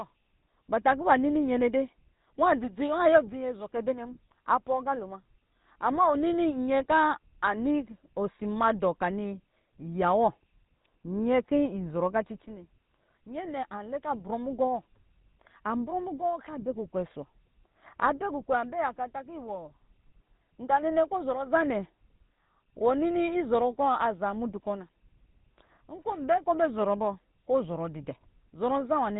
ba takɔ be nini yɛnɛ de nwa yuwɔ dze yɛzɔ kɛbɛ nɛ mu nwa pɔɔ aqa lo ma ama wɔ nini ama nyɛ kɔ osi ma dɔ kɔ ani yɛwɔ yɛkɔ yinzɔrɔ aga cici nɛ yɛnɛ anlɛ kɔ abrɔ mugɔ wɔ anba ɔ mugɔ wɔ kɔ abɛ kukwɛ ɔsɔ wɔ abɛ yaka ata kɔ iyɔ nganɛ nɛ kɔ ɔzɔrɔ zan ɛ wɔnini izɔrɔ kɔ azaamu dukɔ na nkɔ ɔnbɛ kɔɔ bɛ zɔrɔ bɔ kɔ zɔrɔ duck zɔrɔ nza wanɛrɛ.